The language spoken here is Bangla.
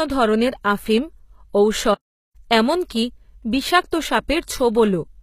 ধরনের, আফিম, ঔষধ, এমনকী বিষাক্ত সাপের ছোবলও